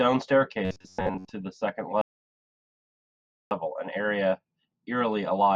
stone staircase descends to the second level, an area eerily alive